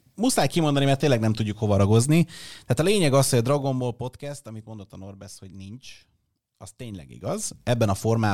muszáj kimondani, mert tényleg nem tudjuk hova ragozni. Tehát a lényeg az, hogy a Dragon Ball Podcast, amit mondott a Norbesz, hogy nincs, az tényleg igaz. Ebben a formában